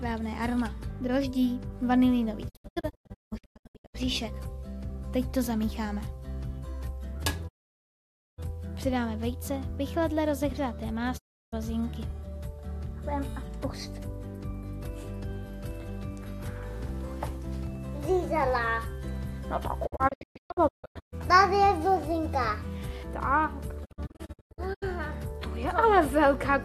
správné aroma. Droždí, vanilínový cukr a muškátový oříšek. Teď to zamícháme. Přidáme vejce, vychladle rozehřáté máslo rozinky. Chlem a pust. Zízela. No taková žížela to je. Tady je rozinka. Tak. To, ah. to je ale velká